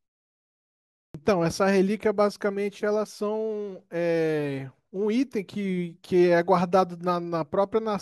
Então, essa relíquia basicamente elas são é, um item que, que é guardado na, na própria